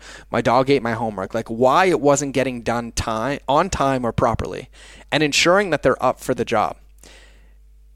my dog ate my homework, like why it wasn't getting done time on time or properly and ensuring that they're up for the job